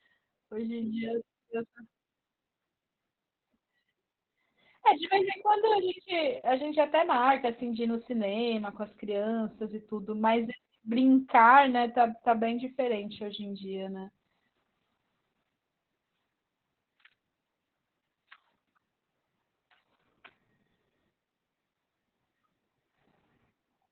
Hoje em dia as crianças... É, de vez em quando a gente, a gente até marca, assim, de ir no cinema com as crianças e tudo, mas esse brincar, né, tá, tá bem diferente hoje em dia, né?